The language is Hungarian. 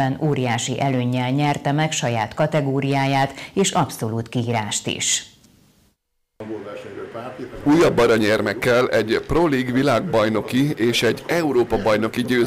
óriási előnnyel nyerte meg saját kategóriáját és abszolút kiírást is. Újabb aranyérmekkel egy Pro League világbajnoki és egy Európa bajnoki